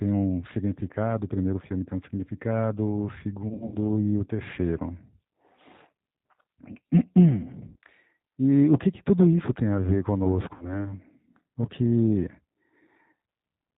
tem um significado. O primeiro filme tem um significado, o segundo e o terceiro. E o que, que tudo isso tem a ver conosco, né? O que